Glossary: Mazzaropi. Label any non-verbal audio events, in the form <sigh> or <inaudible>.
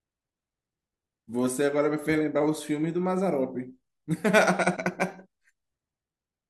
Você agora me fez lembrar os filmes do Mazzaropi. <laughs>